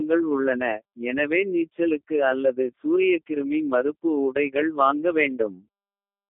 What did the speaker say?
குளங்கள் உள்ளன எனவே நீச்சலுக்கு. அல்லது சூரியக்கிருமி மறுப்பு உடைகள் வாங்க வேண்டும்.